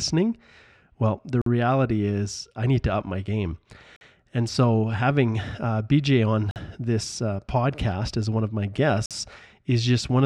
listening? Well, the reality is, I need to up my game. And so, having uh, BJ on this uh, podcast as one of my guests is just one